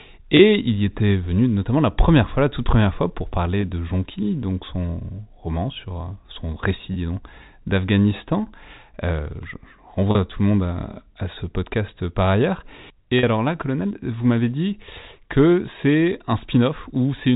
Et il y était venu notamment la première fois, la toute première fois, pour parler de Jonqui, donc son roman sur euh, son récit, disons, d'Afghanistan. Euh, je, renvoie tout le monde à, à ce podcast par ailleurs. Et alors là, colonel, vous m'avez dit que c'est un spin-off ou c'est